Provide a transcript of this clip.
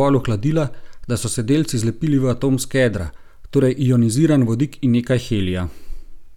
dovolj ohladila, da so se delci zlepili v atomska jedra, torej ioniziran vodik in nekaj helija.